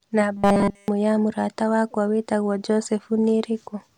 Namba ya thimũ ya mũrata wakwa witagwo Joseph nĩirĩkũ?